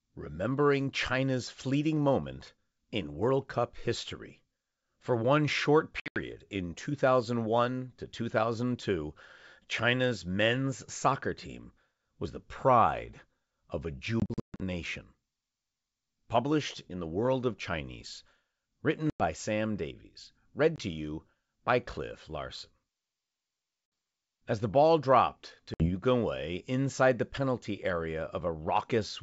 remembering China's fleeting moment in World Cup history. For one short period in 2001 to 2002, China's men's soccer team was the pride of a jubilant nation. Published in The World of Chinese, written by Sam Davies, read to you by Cliff Larsen. As the ball dropped to Yu Genwei inside the penalty area of a raucous